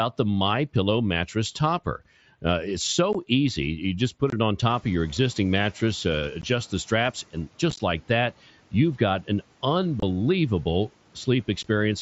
about the My Pillow mattress topper. Uh, it's so easy. You just put it on top of your existing mattress, uh, adjust the straps, and just like that, you've got an unbelievable sleep experience